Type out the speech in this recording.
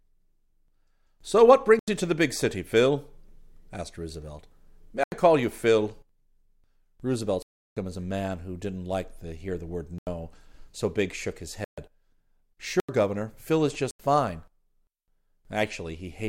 So, what brings you to the big city, Phil? asked Roosevelt. May call you Phil? Roosevelt him as a man who didn't like to hear the word no, so Big shook his head. Sure, Governor, Phil is just fine. Actually, he hated